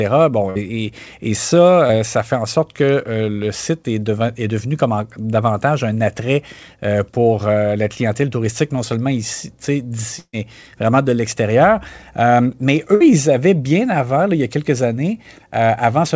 Bon, et, ça, ça fait en sorte que le site est, devenu davantage un attrait pour la clientèle touristique, non seulement ici, d'ici, mais vraiment de l'extérieur. mais eux, ils avaient bien avant, il y a quelques années, avant ce